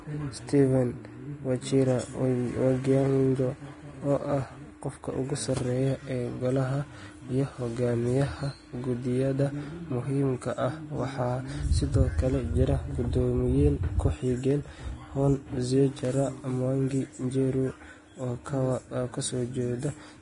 Stephen Wachira Waiganjo, oo ah qofka ugu sareeya ee Golaha iyo hogaamiyaha guddiyada muhiimka ah. Waxaa sidoo kale jirta guddoomiye ku-xigeen, Hon. Zachary Mwangi Njeru, oo ka soo jeeda